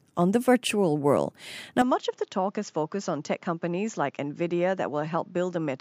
on the virtual world. Now, much of the talk is focused on tech companies like Nvidia that will help build the